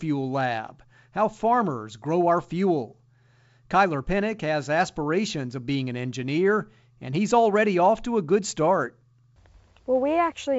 Lab how farmers grow our fuel. Kyler Pennick has aspirations of being an engineer, and he's already off to a good start. Well, we actually